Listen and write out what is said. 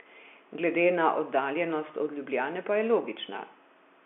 Glede na oddaljenost od Ljubljane pa je logična.